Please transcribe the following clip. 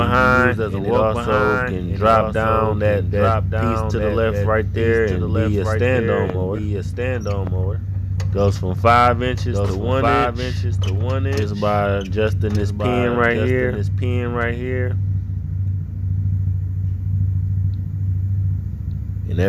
can be used as a walk behind, and it also can drop down that that piece to the left right there and be a stand-on mower. Goes from five inches to one inch, just by adjusting this pin right here.